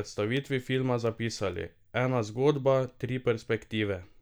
predstavitvi filma zapisali: "Ena zgodba, tri perspektive.